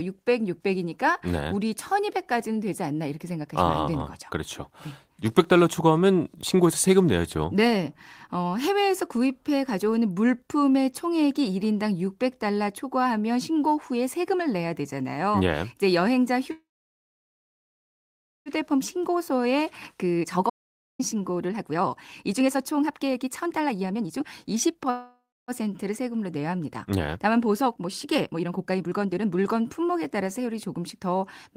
600, 600이니까 네. 우리 1,200까지는 되지 않나 이렇게 생각하시면 아, 안 되는 아, 거죠. 그렇죠. 네. 600달러 초과하면 신고해서 세금 내야죠. 네. 어, 해외에서 구입해 가져오는 물품의 총액이 1인당 600달러 초과하면 신고 후에 세금을 내야 되잖아요. 예. 이제 여행자 휴대폰 신고서에 그 적어서 신고를 하고요. 이 중에서 총 합계액이 1000달러 이하면 이 중 20%를 세금으로 내야 합니다. 예. 다만 보석, 뭐 시계, 뭐 이런 고가의 물건들은 물건 품목에 따라 세율이 조금씩 더